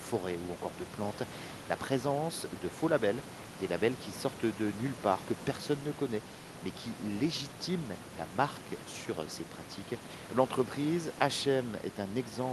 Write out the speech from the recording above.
forêts ou encore de plantes, la présence de faux labels, des labels qui sortent de nulle part, que personne ne connaît, mais qui légitiment la marque sur ses pratiques. L'entreprise HM est un exemple